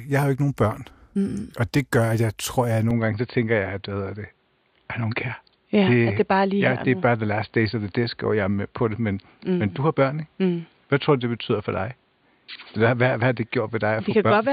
jeg har jo ikke nogen børn, Mm. Og det gør, at jeg tror, at jeg nogle gange, så tænker jeg, at det hedder det, Er nogen kære? Ja, det, det er bare lige Ja, det er bare the last days of the disco, og jeg er med på det, men, mm. men du har børn, ikke? Mm. Hvad tror du, det betyder for dig? Hvad, hvad, har det gjort ved dig at Det kan børn? godt være,